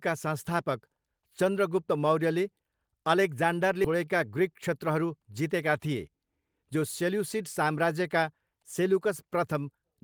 संस्थापक चन्द्रगुप्त मौर्यले अलेक्जान्डरले छोडेका ग्रिक क्षत्रहरू जितेका थिए, जो सेल्युसिड साम्राज्यका सेलुकस प्रथम